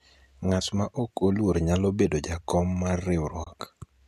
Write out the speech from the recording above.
ngat ma ok oluor nyalo bedo jakom mar riwruok